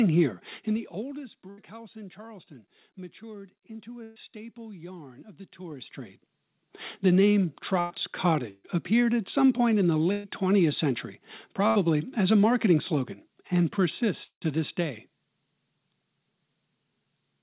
here in the oldest brick house in Charleston matured into a staple yarn of the tourist trade. The name Trott's Cottage appeared at some point in the late 20th century, probably as a marketing slogan, and persists to this day.